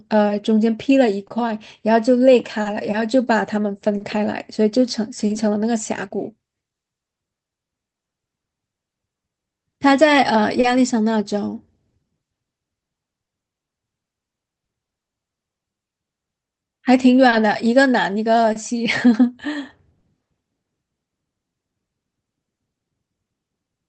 呃中间劈了一块，然后就裂开了，然后就把它们分开来，所以就成形成了那个峡谷。它在呃亚利桑那州，还挺远的，一个南一个西。